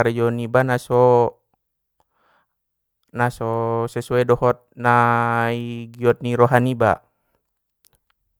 karejo niba na so, na so sesuai dohot na i giot ni roha ni ba.